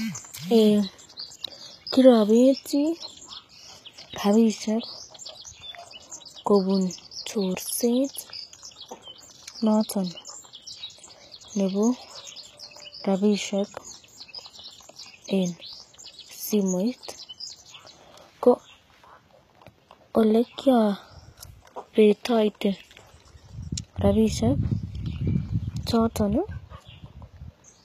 Eee kirabeti kobur chorset noton nebo rapishek eng simoit, ko olekyobetoite rapishek choton,